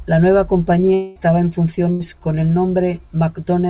La nueva compañía estaba en funciones con el nombre: McDonnell